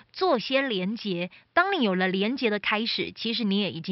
做些连接。当你有了连接的开始，其实你也已经